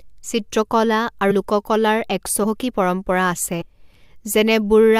চিত্ৰকলা, আৰু লোককলাৰ এক চহকী পৰম্পৰা আছে, যেনে বুৰ্ৰা